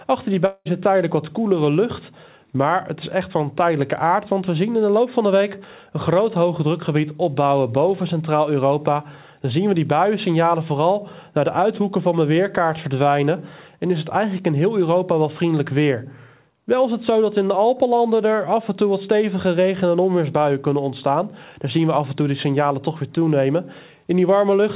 Achter die buien zit tijdelijk wat koelere lucht, maar het is echt van tijdelijke aard, want we zien in de loop van de week een groot hoge drukgebied opbouwen boven Centraal-Europa. Dan zien we die buiensignalen vooral naar de uithoeken van mijn weerkaart verdwijnen en is het eigenlijk in heel Europa wel vriendelijk weer. Wel is het zo dat in de Alpenlanden er af en toe wat stevige regen- en onweersbuien kunnen ontstaan. Daar zien we af en toe die signalen toch weer toenemen. In die warme lucht,